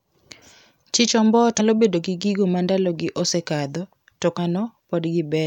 Chich omboto nyalo bedo gi gigo mandalo gi osekadho to kamano pod gibecho.